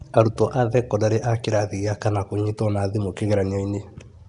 Arũtwo a thekodarĩ a kĩrathi gĩa kana kũnyitwo na thimũ kigeranĩoni